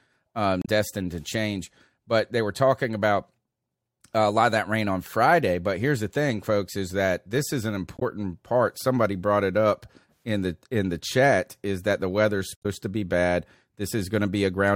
um, destined to change. But they were talking about uh, a lot of that rain on Friday. But here's the thing, folks, is that this is an important part. Somebody brought it up in the in the chat is that the weather's supposed to be bad. This is going to be a ground